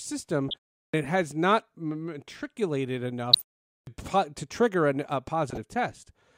system it has not matriculated enough to trigger an, a positive test.